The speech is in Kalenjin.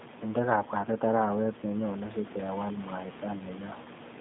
Inde kabwatet arawet nenyone sikewal mwaita nenyu.